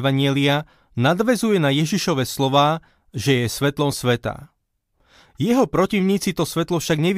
Evanielia nadvezuje na Ježišove slová, že je svetlom sveta. Jeho protivníci to svetlo však